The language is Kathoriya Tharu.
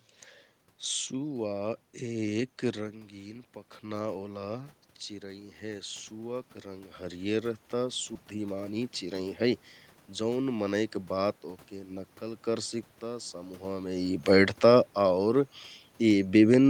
सुवा एक रंगिन पखनाओला चिरैं हे । सुवाक रंग हरियर रहता । सुवा बुद्धिमानि चिरैं है जौन मनैंक ओहके नक्कल करेसिकता, समुहमे यि बैठता आउर यि बिभिन्न